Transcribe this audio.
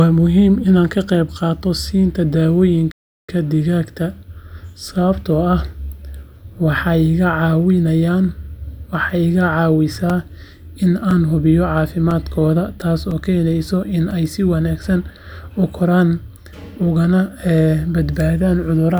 Waa muhiim in aan ka qayb qaato siinta daawooyinka digaagga sababtoo ah waxay iga caawinaysaa in aan hubiyo caafimaadkooda taasoo keenaysa in ay si wanaagsan u koraan ugana badbaadaan cudurrada